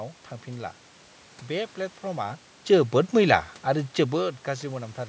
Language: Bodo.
थांफिनला। बे प्लेटफर्मआ जोबोद मैला आरो जोबोद गाज्रि मोनामथारो!